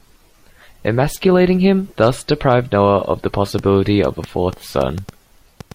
Emasculating him thus deprived Noah of the possibility of a fourth son.